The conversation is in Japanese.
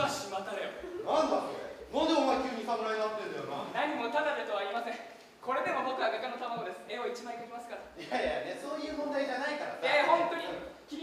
いやいやそういう問題じゃないからさいや本当に君